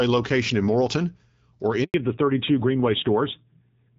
location in Morrilton or any of the 32 Greenway stores.